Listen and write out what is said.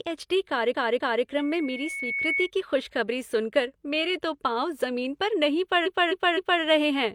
PH. D. कार्यक्रम में मेरी स्वीकृति की खुशखबरी सुनकर मेरे तो पाँव ज़मीन पर नहीं पड़ रहे हैं!